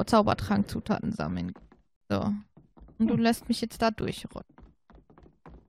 Zaubertrankzutaten sammeln. So. Und du hm. lässt mich jetzt da durchrotten.